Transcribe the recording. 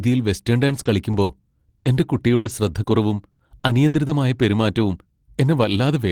വേദിയിൽ western dance കളിക്കുമ്പോ എന്റെ കുട്ടിയുടെ ശ്രദ്ധക്കുറവും അനിയന്ത്രിതമായ പെരുമാറ്റവും എന്നെ വല്ലാതെ